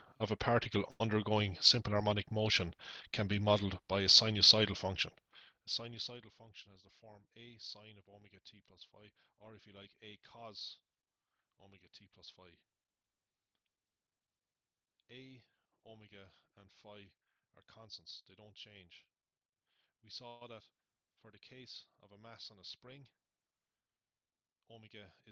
of a particle undergoing simple harmonic motion can be modeled by a sinusoidal function. A sinusoidal function has the form a sine of omega t plus phi, or if you like, a cos omega t plus phi. a, omega, and phi are constants, they don't change. We saw that for the case of a mass on a spring, omega